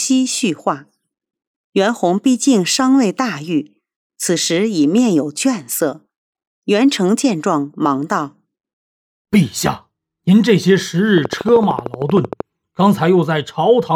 熙叙话。袁弘毕竟伤未大愈，此时已面有倦色。袁成见状，忙道：“陛下，您这些时日车马劳顿，刚才又在朝堂